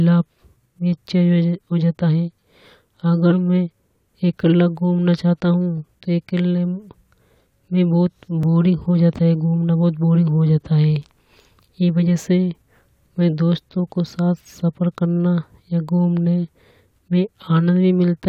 मिलाप भी अच्छा हो जाता हे अगर में इकल्ला घूमना चाहता हूं। तो इकल्ला में बहुत में बहुत बोरिंग हो जाता हे घूमना बहुत बोरिंग हो जाता हे इसलिए में दोस्तों के साथ घूमना में आनंद भी मिलता